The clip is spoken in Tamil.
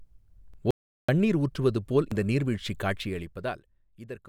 தண்ணீர் ஊற்றுவது போல் இந்த நீர்வீழ்ச்சி காட்சியளிப்பதால் இதற்கு